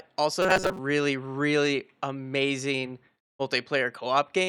also has a really really amazing multiplayer co-op